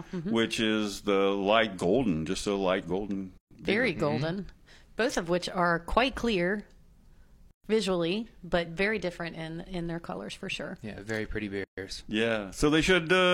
Mm-hmm. which is the light golden, just a light golden, beer. very mm-hmm. golden. Mm-hmm. Both of which are quite clear visually, but very different in in their colors for sure. Yeah, very pretty beers. Yeah, so they should uh,